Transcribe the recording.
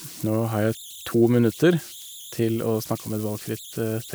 Nå har jeg to minutter til å snakke om et valgfritt